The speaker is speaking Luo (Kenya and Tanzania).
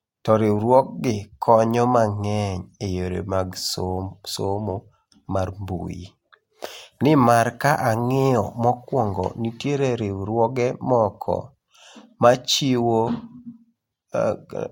to riwruok gi konyo mangeny e weche mag somo mar mbui ni mar ka angiyo mokwongo nitiere riwruoge moko ma chiwo